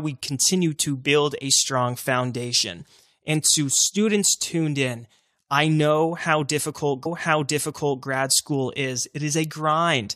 we continue to build a strong foundation. And to students tuned in, I know how difficult grad school is. It is a grind,